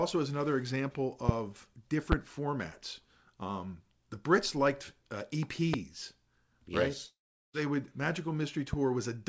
also is another example of different formats. Um, the Brits liked uh, EPs, right? Yes. they would Magical Mystery Tour was a